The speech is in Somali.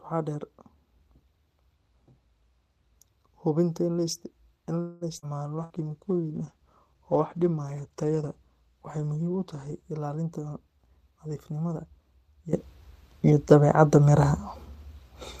waxaa dheer, hubinta in aan la isticmaalin wax kiimikooyin ah oo wax u dhimaya tayada waxay muhiim u tahay ilaalinta nadiifnimada iyo dabeecadda miraha.